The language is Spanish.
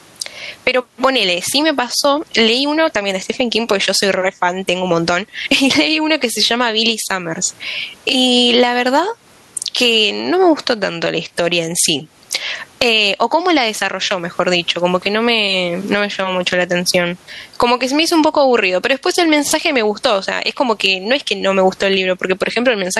pero ponele, sí me pasó, leí uno también de Stephen King, porque yo soy re fan, tengo un montón, y leí uno que se llama Billy Summers. Y la verdad que no me gustó tanto la historia en sí. Eh, o cómo la desarrolló, mejor dicho, como que no me, no me llamó mucho la atención. Como que se me hizo un poco aburrido, pero después el mensaje me gustó, o sea, es como que no es que no me gustó el libro, porque por ejemplo el mensaje